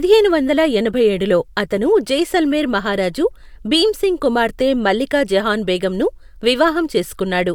పదిహేను వందల ఎనభై ఏడులో, అతను జైసల్మేర్ మహారాజు భీమ్ సింగ్ కుమార్తె మల్లికా జహాన్ బేగంను వివాహం చేసుకున్నాడు.